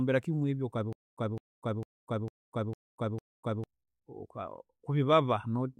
kimu okabihuuta, oka kubibaba